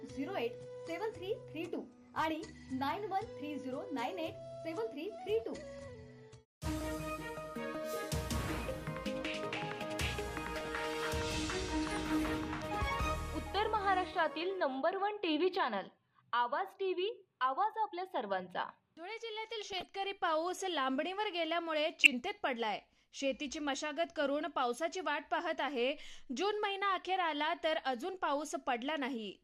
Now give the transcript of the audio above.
zero eight seven three three two आणि nine one three zero nine eight seven three three two उत्तर महाराष्ट्रातील number one TV channel Awaaz TV आवाज आपल्या सर्वांचा धुळे जिल्ह्यातील शेतकरी पाऊस लांबणीवर गेल्यामुळे चिंतेत पडलाय शेतीची मशागत करून पावसाची वाट पाहत आहे जून महिना अखेर आला तर अजून पाऊस पडला नाही